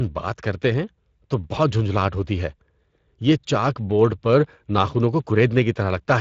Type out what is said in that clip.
بات کرتے ہیں تو بہت جھنجھلاہٹ ہوتی ہے۔ یہ چاک بورڈ پر ناخنوں کو کریدنے کی طرح لگتا